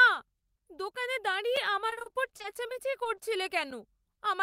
দোকানে দাঁড়িয়ে আমার ওপর চেঁচামেচি করছিলে কেন? আমার